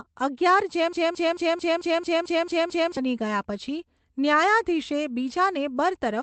અગિયાર જેમ બની ગયા પછી ન્યાયાધીશે બીજાને બરતરફ